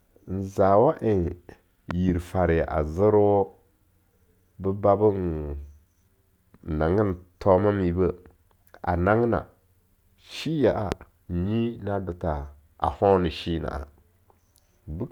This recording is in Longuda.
en zawa en yir faiya a zerwo ba be nangin thoma mibe, a nanggina, ya'a nyina do tha a hene shi na'a bekin